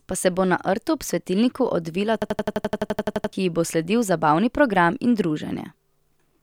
pa se bo na rtu ob svetilniku odvila ki ji bo sledil zabavni program in druženje.